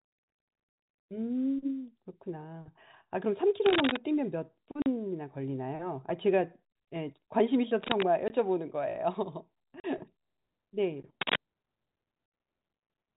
음, 그렇구나. 아, 그럼 3 k 로 정도 뛰면 몇 분이나 걸리나요? 아, 제가 예, 관심 있어서 정말 여쭤보는 거예요. 네,